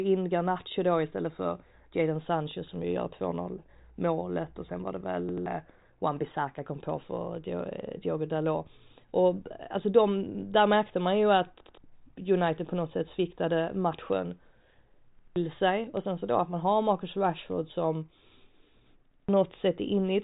in Garnacho då istället för Jaden Sancho som ju gör 2-0 målet och sen var det väl eh, Wan-Bissaka kom på för eh, Diogo Dalot. Och alltså de, där märkte man ju att United på något sätt sviktade matchen till sig och sen så då att man har Marcus Rashford som på något sätt är inne i ett